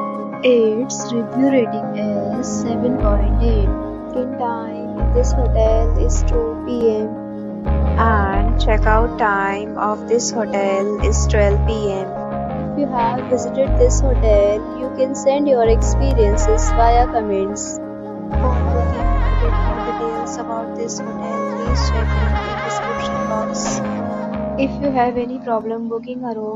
Its review rating is 7.8. In time, this hotel is 2 Checkout time of this hotel is 12 pm. If you have visited this hotel, you can send your experiences via comments. For booking and more details about this hotel, please check the description box. If you have any problem booking a room